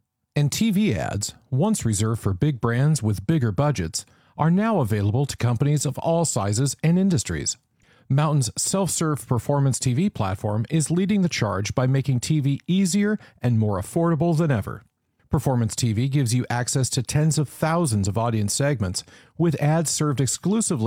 and TV ads, once reserved for big brands with bigger budgets, are now available to companies of all sizes and industries. Mountain's self serve performance TV platform is leading the charge by making TV easier and more affordable than ever. Performance TV gives you access to tens of thousands of audience segments, with ads served exclusively